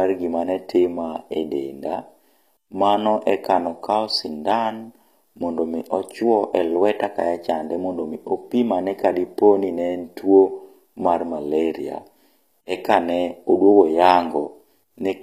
gima ne tima e denda. Mano eka ne okaw sindan mondo mi ochwo e lweta kacha chande mondi omi opim ane ka di po ni ne en tuo mar malaria. Eka ne odwogo oyango ni